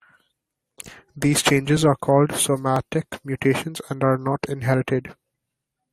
These changes are called somatic mutations and are not inherited.